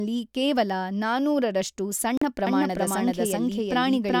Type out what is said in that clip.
ಕೇವಲ ನಾನೂರರಷ್ಟು ಸಣ್ಣ ಪ್ರಮಾಣದ ಸಂಖ್ಯೆಯಲ್ಲಿ ಪ್ರಾಣಿಗಳಿವೆ.